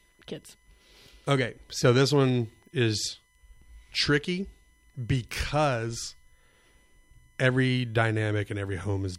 kids Okay, so this one is tricky because every dynamic and every home is